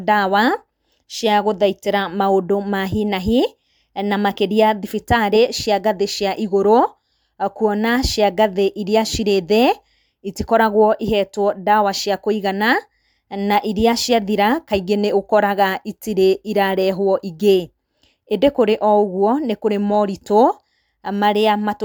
ndawa cia gũthaitĩra maũndũ ma hi na hi, na makĩria thibitarĩ cia ngathĩ cia igũrũ, kuona cia ngathĩ iria cirĩ thĩ itikoragwo ihetwo ndawa cia kũigana, na iria ciathira kaingĩ nĩ ũkoraga itirĩ irarehwo ingĩ. ĩndĩ kũrĩ o ũguo nĩ kũrĩ moritũ marĩa